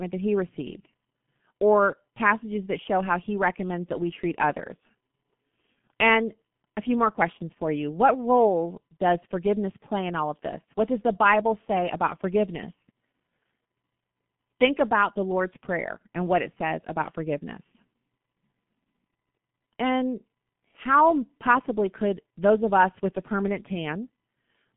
that he received? Or passages that show how he recommends that we treat others? And a few more questions for you. What role does forgiveness play in all of this? What does the Bible say about forgiveness? Think about the Lord's Prayer and what it says about forgiveness. And how possibly could those of us with the permanent tan